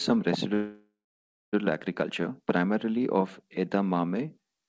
some residual agriculture, primarily of "edamame",